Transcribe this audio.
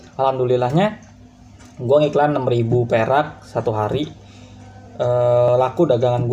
alhamdulillahnya gue ngiklan 6000 perak satu hari uh, laku dagangan